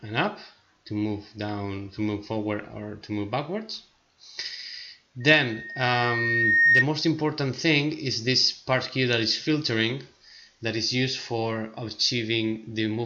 and up to move down, to move forward or to move backwards. Then um, the most important thing is this part here that is filtering that is used for achieving the